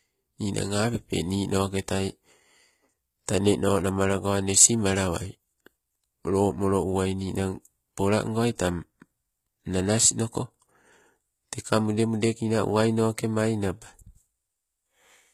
ninang apepe ninoketai taneno namalago nesmalawai, lomolouwai ninang polango tang nanasnoko. Teka mude mudekina uwainoke mainabai.